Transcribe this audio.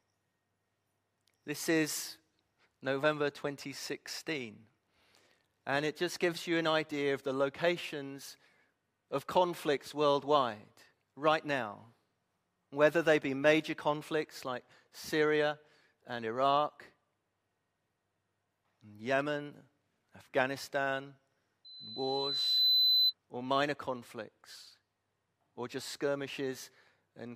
This is November 2016 and it just gives you an idea of the locations of conflicts worldwide right now, whether they be major conflicts like Syria and Iraq, and Yemen, Afghanistan, and wars, or minor conflicts, or just skirmishes and